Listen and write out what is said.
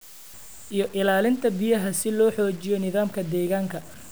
iyo ilaalinta biyaha, si loo xoojiyo nidaamka deegaanka.